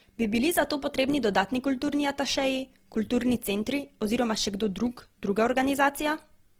Bi bili za to potrebni dodatni kulturni atašeji, kulturni centri oziroma še kdo drug, druga organizacija?